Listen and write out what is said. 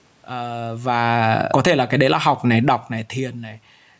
uh, và có thể là cái đấy là học này đọc này thiền này